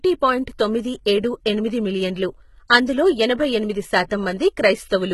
Point తొమ్మిది ఏడు ఎనిమిది మిలియన్లు, అందులో ఎనభై ఎనిమిది శాతం మంది క్రైస్తవులు.